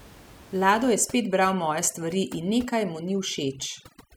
Lado je spet bral moje stvari in nekaj mu ni všeč.